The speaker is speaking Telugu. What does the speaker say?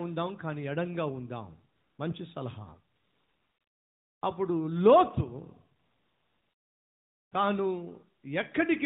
ఉందాం కానీ ఎడంగా ఉందాం మంచి సలహా అప్పుడు లోతు తాను ఎక్కడికి